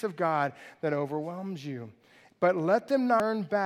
of God that overwhelms you. But let them not turn